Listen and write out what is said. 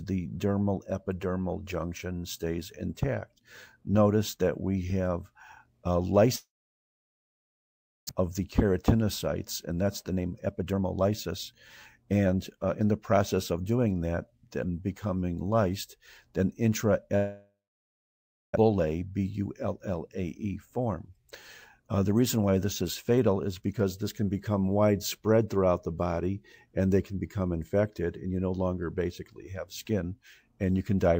the dermal epidermal junction stays intact. Notice that we have uh, lysis of the keratinocytes, and that's the name epidermal lysis. And uh, in the process of doing that, then becoming lysed, then intraepidermal bullae, B U L L A E form. Uh, the reason why this is fatal is because this can become widespread throughout the body and they can become infected, and you no longer basically have skin, and you can die